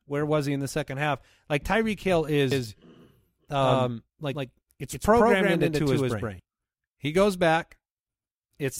where was he in the second half? Like Tyreek Hill is um, like it's programmed into Tua's brain. He goes back. It's